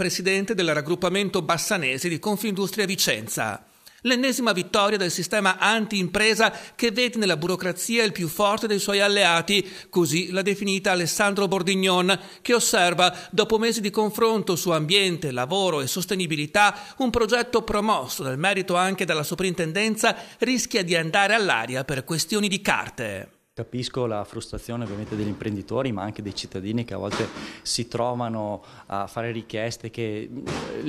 presidente del raggruppamento bassanese di Confindustria Vicenza. L'ennesima vittoria del sistema anti-impresa che vede nella burocrazia il più forte dei suoi alleati, così l'ha definita Alessandro Bordignon, che osserva, dopo mesi di confronto su ambiente, lavoro e sostenibilità, un progetto promosso nel merito anche dalla soprintendenza rischia di andare all'aria per questioni di carte. Capisco la frustrazione ovviamente degli imprenditori ma anche dei cittadini che a volte si trovano a fare richieste che eh,